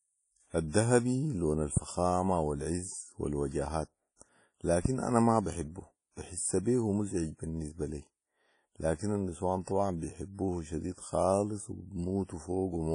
الدهبي لون الفخامه والعز والوجاهات لكن انا ما بحبه بحس بيه مزعج بالنسبه لي لكن النسوان طبعا بيحبوه شديد خالص وبيموتوا فوقو